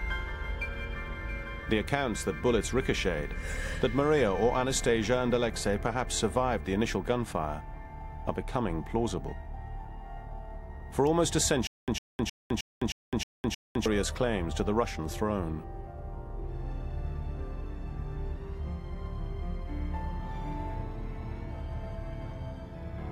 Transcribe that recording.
the accounts that bullets ricocheted, that Maria or Anastasia and Alexei perhaps survived the initial gunfire, are becoming plausible. For almost a century, spurious claims to the Russian throne.